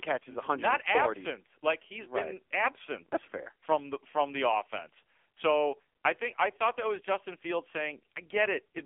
catches, 140. Not absent. Like he's right. been absent. That's fair from the from the offense. So I think I thought that was Justin Fields saying, "I get it. It